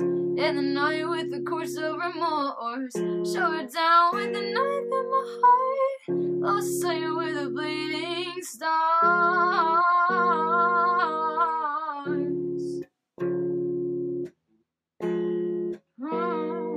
and the night with the course of remorse. Shove it down with the knife in my heart. Lost sight of where the bleeding